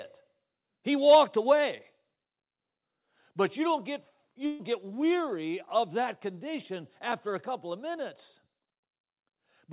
it. He walked away. But you don't get you don't get weary of that condition after a couple of minutes.